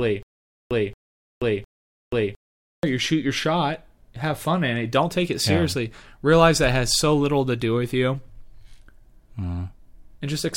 you shoot your shot, have fun in it. Don't take it seriously. Yeah. Realize that has so little to do with you, mm. and just